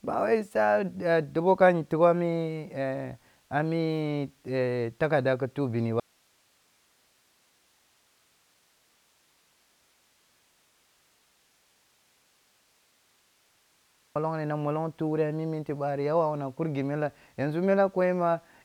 ba wai sai a dobo ka tigha a mi a mi takada khi tuh bini ba, molongri, na molong tuh wuri a mi minti ɓari, ya wawuna tur ghi mele, yanzu ko yen mele ma